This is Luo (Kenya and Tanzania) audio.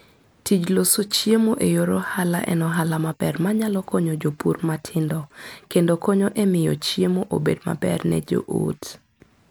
Tij loso chiemo e yor ohala en ohala maber manyalo konyo jopur matindo, kendo konyo e miyo chiemo obed maber ne joot.